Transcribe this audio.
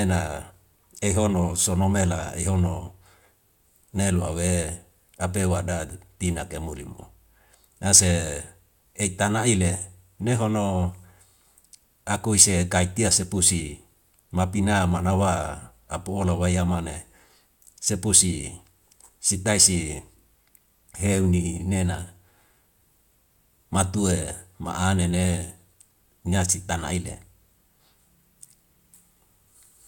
nena ehono sono mela ehono nelu awe apeu ada tina kemuli mo na se eik tana ile nehono akuise kai tia sepusi mapina manawa apo olo wayama ne sepusi sitaisiheu ni nena matu ma an nene niasik tana aile.